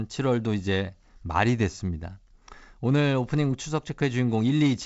7월도 이제 말이 됐습니다. 오늘 오프닝 추석 체크의 주인공 122진림